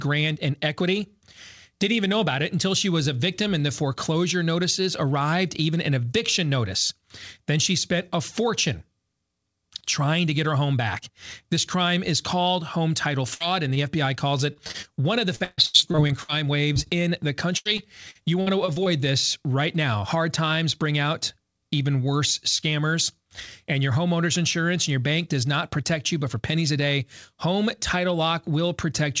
grand in equity. Didn't even know about it until she was a victim and the foreclosure notices arrived, even an eviction notice. Then she spent a fortune trying to get her home back. This crime is called home title fraud, and the FBI calls it one of the fastest growing crime waves in the country. You want to avoid this right now. Hard times bring out even worse scammers. And your homeowner's insurance and your bank does not protect you, but for pennies a day, Home Title Lock will protect